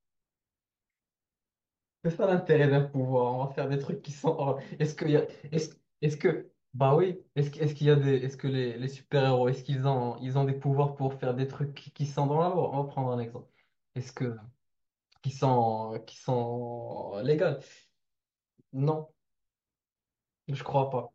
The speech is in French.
C'est ça l'intérêt d'un pouvoir. On va faire des trucs qui sont. hors- Est-ce qu'il y a... est-ce... est-ce que. Bah oui. Est-ce que- est-ce qu'il y a des. Est-ce que les, les super-héros, est-ce qu'ils ont... Ils ont des pouvoirs pour faire des trucs qui qui sont dans la loi? On va prendre un exemple. Est-ce que. Qui sont. Qui sont légales? Non, je crois pas.